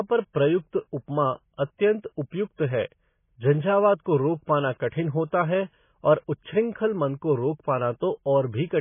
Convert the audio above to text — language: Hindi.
पर प्रयुक्त उपमा अत्यन्त उपयुक्त है झंझावात को रोक पाना कठिन होता है और उच्छृंखल मन को रोक पाना तो और भी